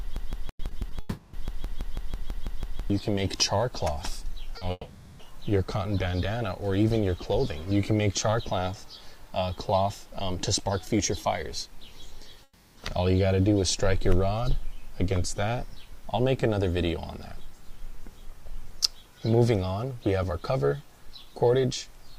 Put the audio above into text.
you can make char cloth out your cotton bandana or even your clothing. You can make char cloth, uh, cloth um, to spark future fires. All you got to do is strike your rod against that. I'll make another video on that. Moving on, we have our cover, cordage,